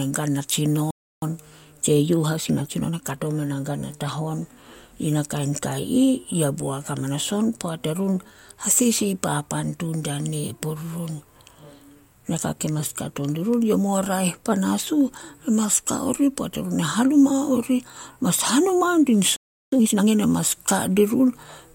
nai kana tsinon tse youh as in natsinon ana kato mena gana tahon. Yi ni kain kai ih, ye boak hamanas on poat erun hasesei papan tun dia nee purun. Naka ke mas kato dirun, yo mo raeh panas uh, mas ka orih poat erun e hanuma orih mas hanuma dih sohis in nangen e mas ka dirun,